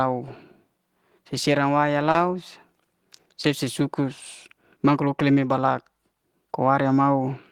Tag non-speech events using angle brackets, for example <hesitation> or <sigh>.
ya'lau <hesitation> si- si'ra waya lau sesi sukus mau glo'klene balak ko'arya mau,